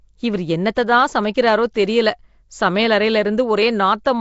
இவர் என்னத்த தான் சமைக்கிறாரோ தெரியல சமையலறையில் இருந்து ஒரே நாத்தமா